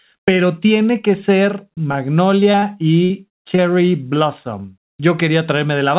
pero tiene que ser Magnolia y Cherry Blossom. Yo quería traerme de la